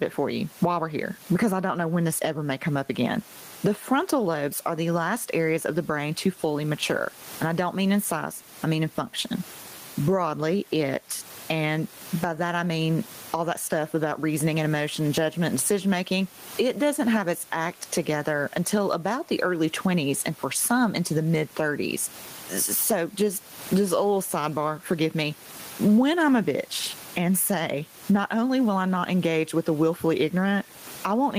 for you while we're here, because I don't know when this ever may come up again. The frontal lobes are the last areas of the brain to fully mature. And I don't mean in size, I mean in function. Broadly, it, and by that I mean all that stuff about reasoning and emotion, and judgment, and decision making, it doesn't have its act together until about the early 20s and for some into the mid 30s. So just just a little sidebar, forgive me. When I'm a bitch and say, not only will I not engage with the willfully ignorant, I won't